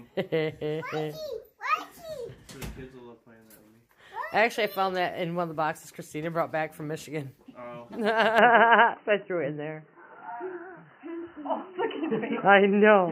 So the kids will love playing that with me. Actually, I found that in one of the boxes Christina brought back from Michigan. Oh. so I threw it in there. Oh, look his face. I know.